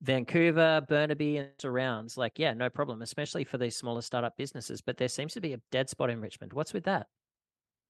Vancouver, Burnaby, surrounds. Like, yeah, no problem, especially for these smaller startup businesses. But there seems to be a dead spot in Richmond. What's with that?